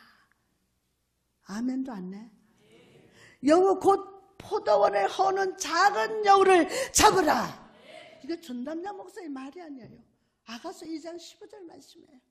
아멘도 안 내. 영우 곧 포도원을 허는 작은 여우를 잡으라. 이거 전담자 목사의 말이 아니에요. 아가서 2장 15절 말씀이에요.